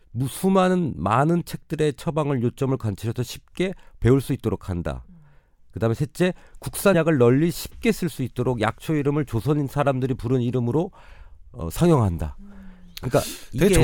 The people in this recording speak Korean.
수많은 많은 책들의 처방을 요점을 관찰해서 쉽게 배울 수 있도록 한다. 그다음에 셋째, 국산 약을 널리 쉽게 쓸 수 있도록 약초 이름을 조선인 사람들이 부른 이름으로 어, 상영한다. 그러니까 되게